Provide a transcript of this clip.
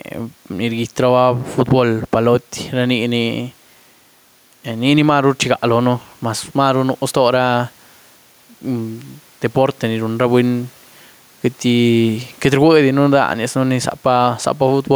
ni rgyietraba futbool, palotý, ra niní niní marú rchigá loën, maz marú nú ztora deporte ni run ra buny, queitydi-queity rwuédiën danyazën zapa-zapa futbool.